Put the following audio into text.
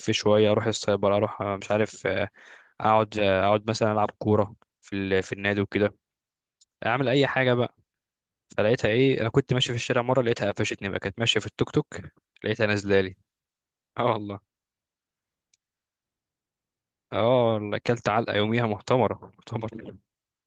شويه اروح السايبر اروح آه، مش عارف آه، اقعد آه، اقعد مثلا العب كوره في ال... في النادي وكده اعمل اي حاجه بقى فلقيتها ايه انا كنت ماشي في الشارع مره لقيتها قفشتني بقى كانت ماشيه في التوك توك لقيتها نازله لي اه والله اه والله اكلت علقه يوميها محتمره محتمره